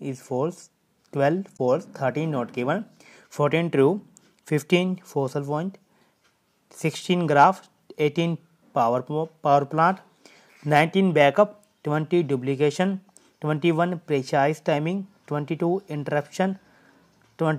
is force twelve force thirteen not given fourteen true fifteen fossil point sixteen graph eighteen power power plant nineteen backup twenty duplication twenty one precise timing twenty two interruption twenty